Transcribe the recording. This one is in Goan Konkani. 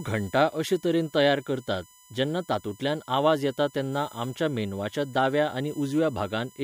घंटा अशे तरेन तयार करतात, जेन्ना तातूंतल्यान आवाज येता तेन्ना आमच्या मेंदवाच्या दाव्या आनी उजव्या भागांत